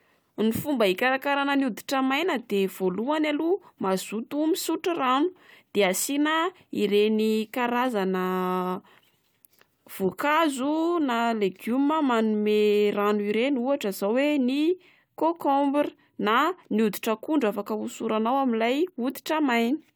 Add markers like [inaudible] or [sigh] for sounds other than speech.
Ny fomba hikarakarana ny hoditra maina de voalohany aloha mazoto misotro rano, de asiana ireny karazana [hesitation] voankazo [hesitation] na legioma manome [hesitation] rano ireny ohatra zao oe ny [hesitation] kaokaombra, na ny hoditra akondro afaka hosoranao amin'ilay hoditra maina.